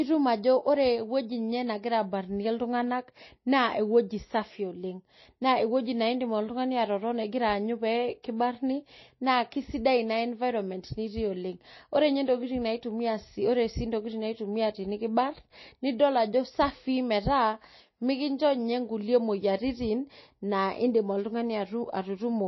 itum ajo ore ewueji nagira abarnie iltung'ana naa ewueji safi oleng, naa ewueji naa indim oltung'ani atotona aanyu pee kibarni, naa kisidai ina environment nitii oleng. Naa ore ntokitin naaitumia pee kibarn, naa kisafii mikincho mitum imoyiaritin naa indim oltung'ani anoto